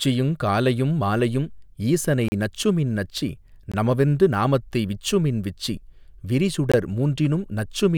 உச்சியுங் காலையும் மாலையும் ஈசனை நச்சுமின் நச்சி நமவென்று நாமத்தை விச்சுமின் விச்சி விரிசுடர் மூன்றினும் நச்சுமின்